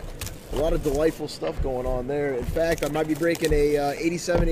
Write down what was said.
a lot of delightful stuff going on there. In fact, I might be breaking a uh, 87